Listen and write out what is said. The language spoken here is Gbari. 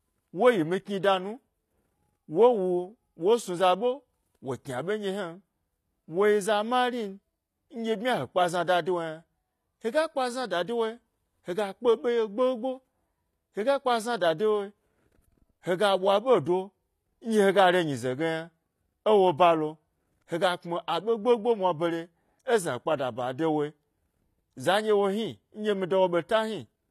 wo yi kni da num wo wu, wo snu za'ɓewo kni aɓe nɗye ynan, woyi eza mari n nɗye bmya he kpe zna da de wo yna, heya kpa znada de woe, hega kpe ɓe ye gbo gbo, hega kpa znada de woe he ga ɓwa ɓedo nɗye hega ke nyize ge yna. Ewo ba lo hega kpmi aɓe gbogbo mwa mwa bare ė zna kpada ba de woe zan ɗye hni, nɗye mi da wo ɓeta hni,